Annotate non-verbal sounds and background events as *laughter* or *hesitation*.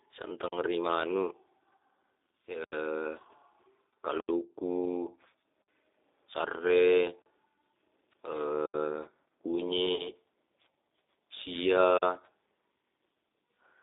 santang ri manu ya *hesitation* kaluku sarre *hesitation* kunyi sia